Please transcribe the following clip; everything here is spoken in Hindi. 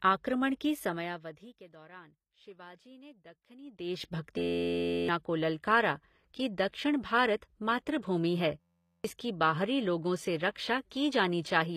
आक्रमण की समयावधि के दौरान शिवाजी ने दक्खनी देशभक्ति को ललकारा कि दक्षिण भारत मातृभूमि है जिसकी बाहरी लोगों से रक्षा की जानी चाहिए।